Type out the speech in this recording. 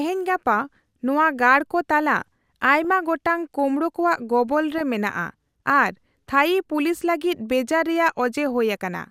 ᱛᱮᱦᱮᱧ ᱜᱟᱯᱟ, ᱱᱚᱣᱟ ᱜᱟᱲ ᱠᱚ ᱛᱟᱞᱟ ᱟᱭᱢᱟ ᱜᱚᱴᱟᱝ ᱠᱳᱢᱲᱳ ᱠᱚᱣᱟ ᱜᱚᱵᱚᱞᱨᱮ ᱢᱮᱱᱟᱜᱼᱟ ᱟᱨ ᱛᱷᱟᱭᱤ ᱯᱩᱞᱤᱥ ᱞᱟᱹᱜᱤᱫ ᱵᱮᱡᱟᱨ ᱨᱮᱭᱟᱜ ᱚᱡᱮ ᱦᱳᱭ ᱟᱠᱟᱱᱟ ᱾